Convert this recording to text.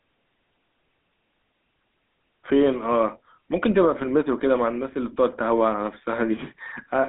فين اه ممكن تبقى في المترو كده مع الناس اللي بتقعد تهوى على نفسها دي آه،